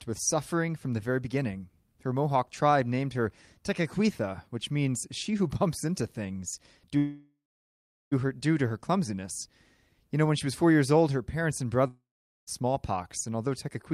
with suffering from the very beginning. Her Mohawk tribe named her Tekakwitha, which means she who bumps into things, due, her, due to her clumsiness. You know, when she was four years old, her parents and brother smallpox, and although Tekakwitha